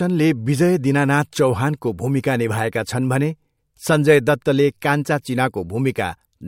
रोसनले विजय दिनानाथ चौहानको भूमिका निभाएका छन् भने सञ्जय दत्तले काञ्चा चिनाको भूमिका